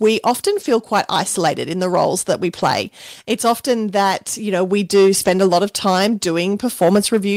we often feel quite isolated in the roles that we play. It's often that, you know, we do spend a lot of time doing performance reviews